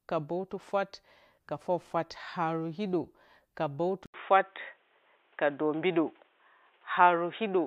ka bǝwtǝ fwat ka fwafwat haru hiɗǝ ka bǝwtǝ fwat ka dombidǝ haru hiɗǝ